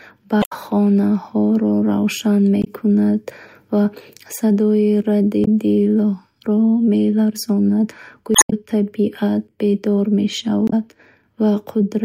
барқ хонаҳоро равшан мекунад ва садои раъд дилро меларзонад. Гуё табиат бедор мешавад ва қудрати